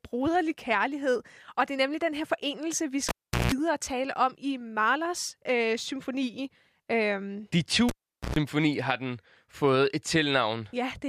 bruderlig kærlighed. Og det er nemlig den her forenelse, vi skal videre tale om i Mahlers øh, symfoni. Øh, De tusinders symfoni har den fået et tilnavn. Ja, det